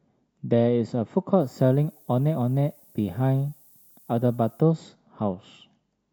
there is a food court selling Ondeh Ondeh behind Adalberto's house